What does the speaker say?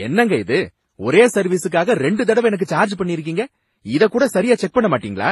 என்னங்க இது! ஒரே சர்வீஸுக்காக இரண்டு தடவ எனக்கு சார்ஜ் பண்ணிருக்கீங்க, இதக் கூட சரியா செக் பண்ண மாட்டீங்களா?